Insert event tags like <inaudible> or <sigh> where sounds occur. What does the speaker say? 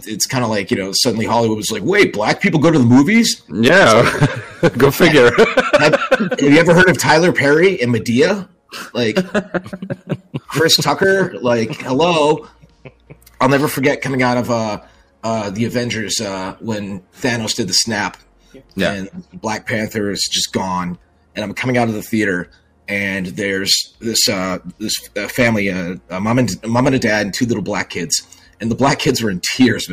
it's kind of like you know suddenly Hollywood was like, wait, black people go to the movies? Yeah, like, <laughs> go figure. <laughs> have, have you ever heard of Tyler Perry and Madea? Like Chris Tucker? Like hello, I'll never forget coming out of uh, uh, the Avengers uh, when Thanos did the snap yeah. And Black Panther is just gone. And I'm coming out of the theater, and there's this uh, this uh, family, uh, a mom and mom and a dad, and two little black kids. And the black kids were in tears,